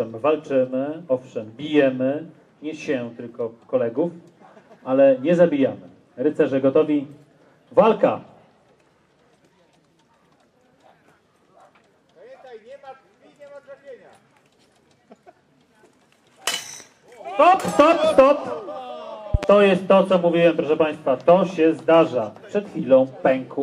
walczymy, owszem, bijemy, nie się, tylko kolegów, ale nie zabijamy. Rycerze gotowi? Walka! Stop, stop, stop! To jest to, co mówiłem, proszę Państwa. To się zdarza. Przed chwilą pękł